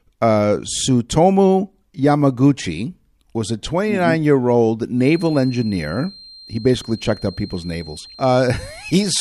uh, Tsutomu Yamaguchi, was a mm-hmm. 29 year old naval engineer. He basically checked out people's navels. Uh, he